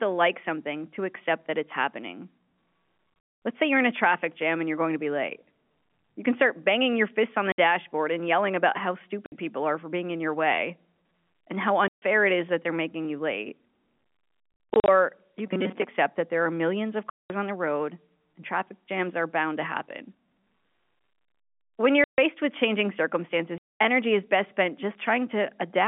to like something to accept that it's happening. Let's say you're in a traffic jam and you're going to be late. You can start banging your fists on the dashboard and yelling about how stupid people are for being in your way and how unfair it is that they're making you late. Or you can just accept that there are millions of cars on the road and traffic jams are bound to happen. When you're faced with changing circumstances, energy is best spent just trying to adapt